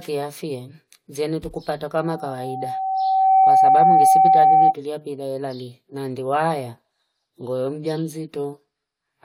kiafya zenu kutupata kama kwaida kwa sababu ngesipita lili tulia pila elali na ndiwaya, ngoyomu jamzito,